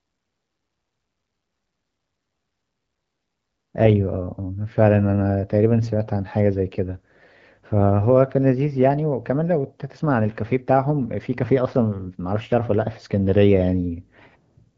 ايوه اه آه. فعلا انا تقريبا سمعت عن حاجة زي كده فهو كان لذيذ يعني وكمان لو انت تسمع عن الكافيه بتاعهم في كافيه اصلا معرفش تعرفه ولا لا في اسكندرية يعني